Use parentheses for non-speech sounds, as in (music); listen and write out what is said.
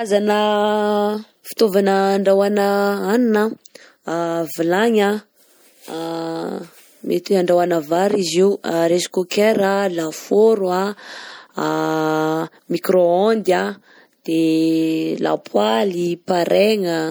Karazana (hesitation) fitaovana andrahoana hanina: vilagny a mety andrahoana vary izy io, rice cooker, lafaoro, (hesitation) micro-ondes, de lapoaly, parein.